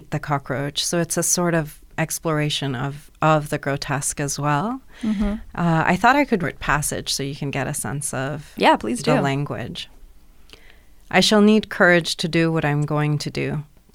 the cockroach. So it's a sort of exploration of, of the grotesque as well. Mm-hmm. Uh, I thought I could short passage so you can get a sense of yeah, please the do. language. I shall need courage to do what I'm going to do,